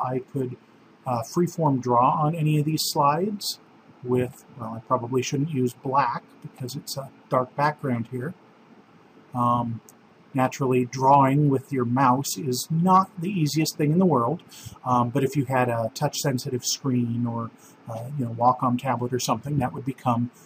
I could uh, freeform draw on any of these slides with, well, I probably shouldn't use black because it's a dark background here. Um, naturally, drawing with your mouse is not the easiest thing in the world, um, but if you had a touch-sensitive screen or uh, you know Wacom tablet or something, that would become